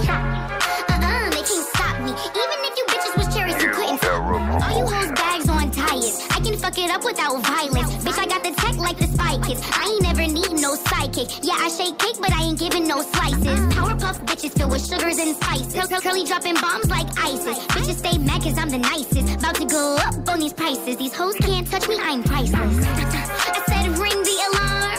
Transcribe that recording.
I can fuck it up without violence. Bitch, I got the tech like the spy kids. I ain't never need no sidekick. Yeah, I shake cake, but I ain't giving no slices. Uh-huh. Powerpuff bitches filled with sugars and spices. curl, curly dropping bombs like ISIS. Bitches stay mad cause I'm the nicest. About to go up on these prices. These hoes can't touch me, I'm priceless.